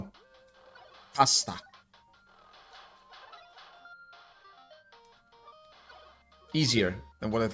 Pasta. Easier than what I